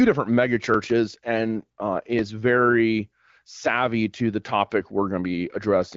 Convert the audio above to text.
different mega churches and uh, is very savvy to the topic we're going to be addressing